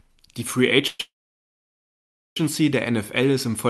Die Free Agency der NFL ist im